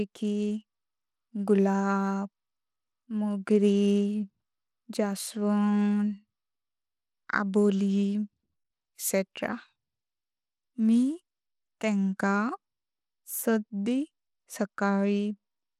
की गुलाब, मोगरी, जासवंद, आबोली इत्यादी। मी तेनका साडी सकाळी